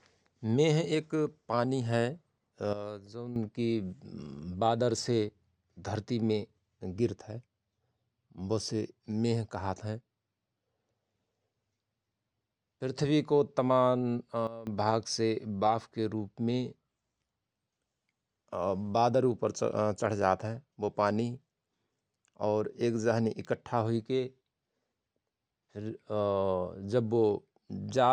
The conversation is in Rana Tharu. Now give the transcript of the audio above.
मेह एक पानी हय जौन कि बादरसे धर्तिमे गिर्त हय बोसे मेह कहत हयं । पृथ्वीको तमान भागसे वाफके रुपमे बादर उपर च चढजात हय वो पानी और एक जहनी इकठ्ठा हुइके जव बो जाधा